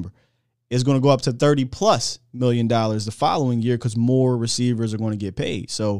it's going to go up to 30 plus million dollars the following year because more receivers are going to get paid. So